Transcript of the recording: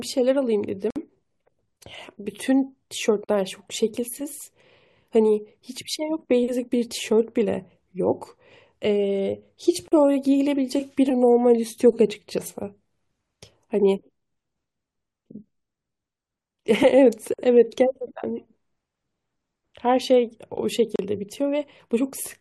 bir şeyler alayım dedim. Bütün tişörtler çok şekilsiz. Hani hiçbir şey yok. Basic bir tişört bile yok. Ee, hiç böyle giyilebilecek bir normal üst yok açıkçası. Hani evet evet gerçekten her şey o şekilde bitiyor ve bu çok